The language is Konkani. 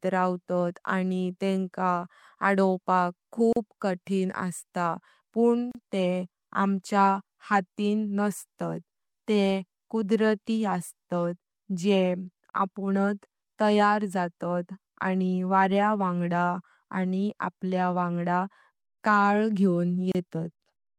रावतात। आनी तेंका अडोवपाक खूप कठीन अस्त। पुण तें अमच्या हातीन नस्तात ते कुदरती अस्तात जे अपूनात तयार जातात वाऱ्या वांगड़ आनी अपल्या वांगड़ काळ ग्यूवून येतात।